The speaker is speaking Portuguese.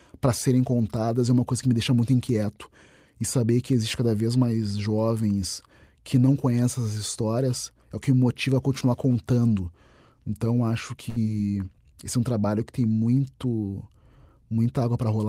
para serem contadas é uma coisa que me deixa muito inquieto. E saber que existe cada vez mais jovens que não conhecem essas histórias é o que me motiva a continuar contando. Então acho que esse é um trabalho que tem muito muita água para rolar